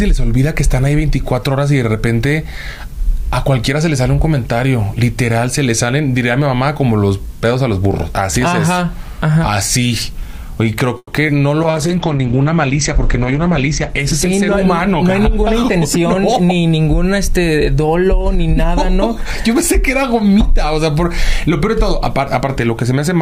se les olvida que están ahí 24 horas y de repente a cualquiera se le sale un comentario. Literal, se le salen, diría a mi mamá, como los pedos a los burros. Así es. Ajá, ajá. Así. Y creo que no lo hacen con ninguna malicia, porque no hay una malicia. Ese es el ser humano. No, hay ninguna intención, ni ningún este, dolo, ni nada, ¿no? Yo pensé que era gomita. O sea, por... lo peor de todo, aparte, lo que se me hace